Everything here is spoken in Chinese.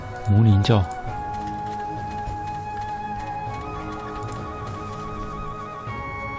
无灵教。